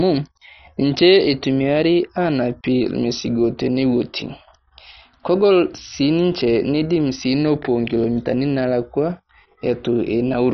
nje itumiari anapie irmizigo teniduri. Kogol sii ninje niidim nipuo inkilomitani naalakwa etu enauru.